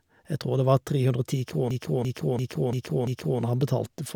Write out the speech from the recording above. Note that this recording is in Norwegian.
Jeg tror det var tre hundre og ti kroner han betalte